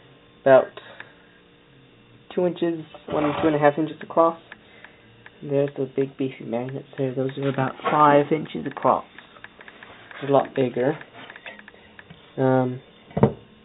About two inches, one two and a half inches across. And there's the big beefy magnets there. Those are about five inches across. It's a lot bigger. Um,